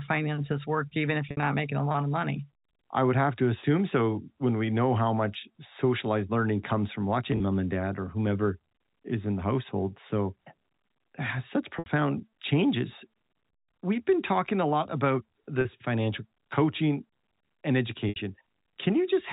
finances work, even if you're not making a lot of money. I would have to assume so when we know how much socialized learning comes from watching mom and dad or whomever is in the household. So, ah, such profound changes. We've been talking a lot about this financial coaching and education. Can you just